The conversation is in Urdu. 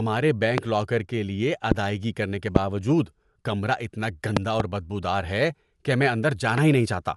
ہمارے بینک لاکر کے لیے ادائیگی کرنے کے باوجود کمرہ اتنا گندا اور بدبو دار ہے کہ میں اندر جانا ہی نہیں چاہتا۔